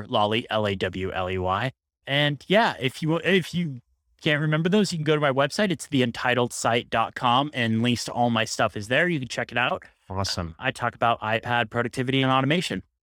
Lawley L A W L E Y. And yeah, if you if you can't remember those, you can go to my website. It's theuntitledsite.com and links to all my stuff is there. You can check it out. Awesome. I talk about iPad productivity and automation.